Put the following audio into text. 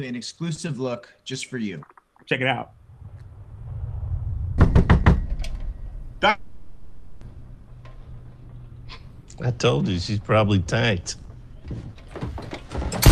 an exclusive look just for you. Check it out. Dr. I told you, she's probably tanked.